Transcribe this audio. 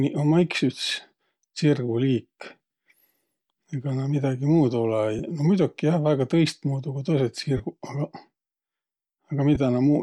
ummaq iks üts tsirguliik, egaq nä midägi muud olõ-õi. No muidoki, jah, väega tõistmuudu ku tõsõq tsirguq, agaq, aga midä nä muu-